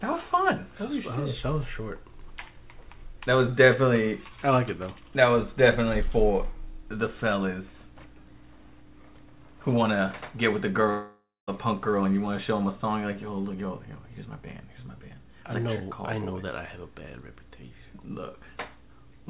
was fun. That was, that was, that was short. That was definitely. I like it though. That was definitely for the fellas who want to get with the girl, punk girl, and you want to show them a song. You're like, yo, look, yo, yo, here's my band. Here's my band. Electric I know. Call I know Boy. that I have a bad reputation. Look.